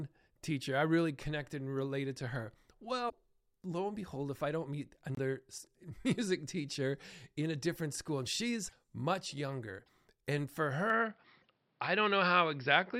teacher. I really connected and related to her. Well, lo and behold, if I don't meet another music teacher in a different school, and she's much younger. And for her, I don't know how exactly